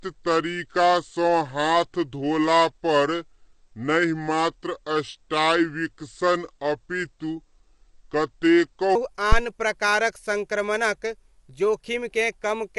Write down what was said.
तरीकासँ हाथ धोलापर नहि मात्र स्टाइ विकसन अपितु कतेकहु आन प्रकारक सङ्क्रमणक जोखिमकेँ कम